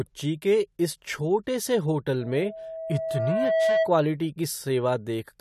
कोच्चि के इस छोटे से होटल में इतनी अच्छी क्वालिटी की सेवा देख